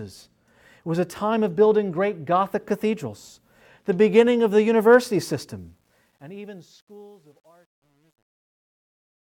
It was a time of building great Gothic cathedrals, the beginning of the university system, and even schools of art and music.